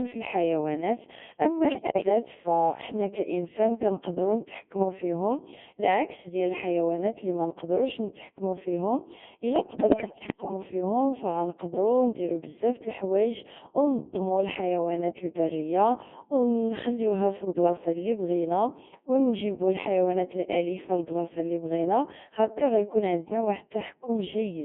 فالحيوانات اما الالات فحنا كإنسان كنقدرو نتحكمو فيهم العكس ديال الحيوانات مانقدروش نتحكمو فيهم لا قدرنا نتحكمو فيهم غنقدرو نديرو بزاف الحوايج و نضمو الحيوانات البرية و نخليوها فالبلاصة اللي بغينا و نجيبو الحيوانات الاليفة للبلاصة اللي بغينا هكا غيكون عندنا واحد التحكم جيد